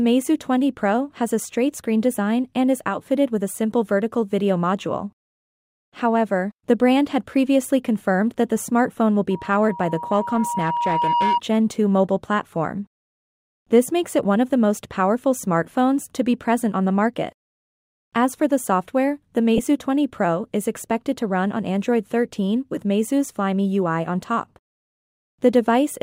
Meizu 20 Pro has a straight screen design and is outfitted with a simple vertical video module. However, the brand had previously confirmed that the smartphone will be powered by the Qualcomm Snapdragon 8 Gen 2 mobile platform. This makes it one of the most powerful smartphones to be present on the market. As for the software, the Meizu 20 Pro is expected to run on Android 13 with Meizu's Flyme UI on top. The device